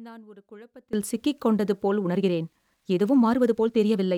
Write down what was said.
"நான் ஒரு குழப்பத்தில் சிக்கிக்கொண்டது போல் உணர்கிறேன். எதுவும் மாறுவது போல் தெரியவில்லை."